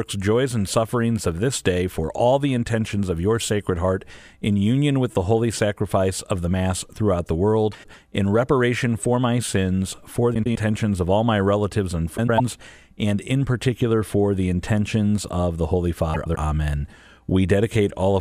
joys, and sufferings of this day for all the intentions of your Sacred Heart, in union with the holy sacrifice of the Mass throughout the world, in reparation for my sins, for the intentions of all my relatives and friends, and in particular for the intentions of the Holy Father. Amen. We dedicate all of